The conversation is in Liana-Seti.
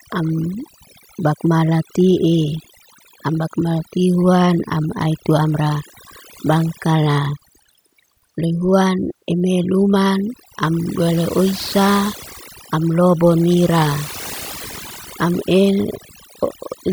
am bakmalati'i. Am bakmalati huan, am ayi tuamara bangkala. Loy huan, eme luman am wale oise, am lobonira. Am el o